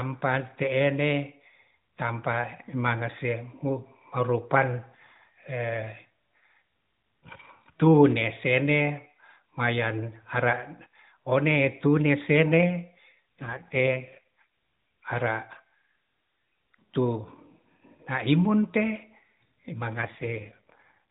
tampa te'ene tampa mangase mu maropan to ne sene mayan ara one tune sene nate ara tu naimun te mangase